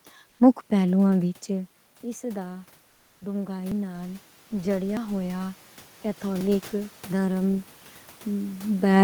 مکھ پہلواں وِچ اس دی نال جڑیا کیتھولک مذہب،